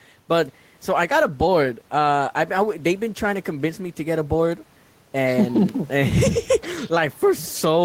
But so I got a board. Uh, I, I they've been trying to convince me to get a board, and, and like for so